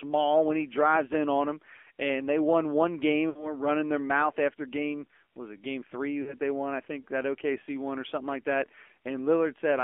small when he drives in on him. And they won one game running their mouth after game. Was it game three they won? I think that OKC won or something like that. And Lillard said, "I